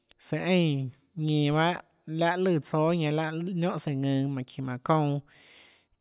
søã eínã ñenå bahâ láhã lùã tsóâ ñanã láhã niónhã sùhå ðønå mánhå çinå mánhå çouã